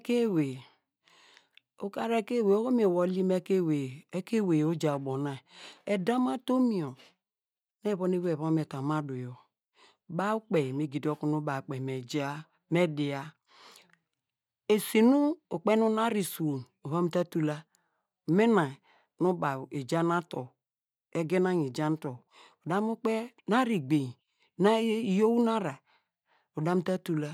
ekein ewey ukar ekein ewey, oho nu mi wol yi mu ekein ewey yor ekein ewey oya ubo na, edam mu atumn yor nu evon ewey eva me ta mu adu yor baw kpe nu eja ta okunu baw kpe me ja me dia, esi nu ukpe nu nara isuwon ivom ta tula, mina nu ubaw eji na ator, egenei yor eja nu ator uda mu kpe nuru igbeny nu uyow nara udamu ta lala